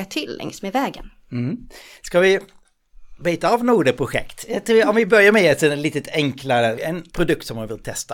till längs med vägen. Mm. Ska vi beta av Node-projekt. Om vi börjar med ett lite enklare, en produkt som man vill testa.